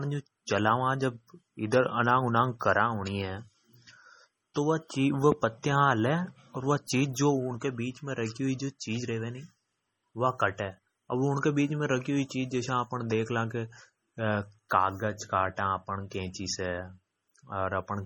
अपण चलवा तो ऊँ की पत्या हाले। और वा चिज जो उन के बीच मे रखी रेवे नी वा कटे। जस्या की अपण कागज़ काटा अपण कैची से